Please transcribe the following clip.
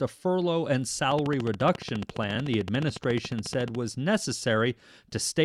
a furlough and salary reduction plan the administration said was necessary to stave